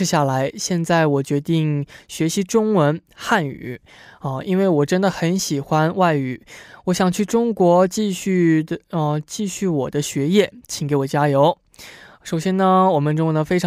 下来。现在，我决定学习中文汉语，啊，因为我真的很喜欢外语。我想去中国继续的，呃，继续我的学业。请给我加油。”首先呢，我们中国呢非常